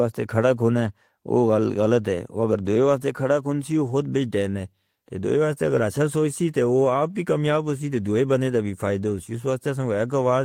واسطے کھڑا کھونا ہے وہ غلط ہے وہ اگر دوئے واسطے کھڑا کھونس ہی ہو خود بچھ جانے ہیں تو دوئے واسطے اگر اچھا سوئی سی تو وہ آپ بھی کامیاب ہو سی تو دوئے بندے دے بھی فائدہ ہو سی۔ اس واسطے اساں کو ایک آواز